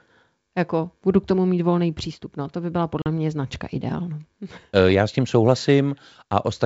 Jako budu k tomu mít volný přístup. No, to by byla podle mě značka ideálna. No. Eh, já s tím souhlasím a ostatně